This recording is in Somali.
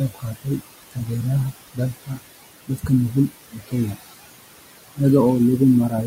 qayb qaatay taageerada dadka nugul ee Kenya iyada oo loo marayo